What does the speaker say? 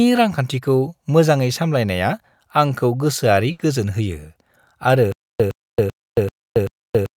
रांखान्थिखौ मोजाङै सामलायनाया आंखौ गोसोआरि गोजोन होयो आरो